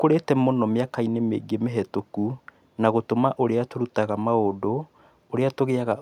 ĩkũrĩte mũno mĩaka-inĩ mĩingĩ mĩhĩtũku, na gũtũma ũrĩa tũrutaga ma ũndũ, ũrĩa tũgĩaga